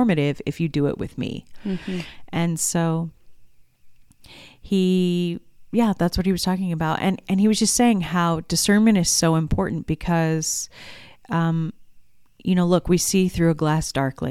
formative if you do it with me. Mm-hmm. And so he, yeah, that's what he was talking about. And, and he was just saying how discernment is so important because, um, you know, look, we see through a glass darkly.